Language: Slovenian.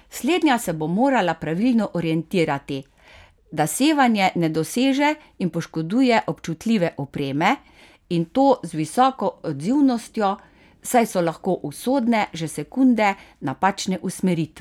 Slednja se bo morala pravilno orientirati, da sevanje ne doseže in poškoduje občutljive opreme, in to z visoko odzivnostjo, saj so lahko usodne že sekunde napačne usmeritve.